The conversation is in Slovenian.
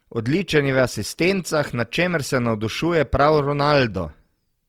Odličen je v asistencah, nad čemer se navdušuje prav Ronaldo.